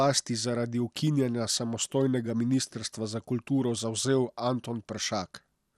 zlasti zaradi ukinjanja samostojnega ministrstva za kulturo zavzel Anton Peršak.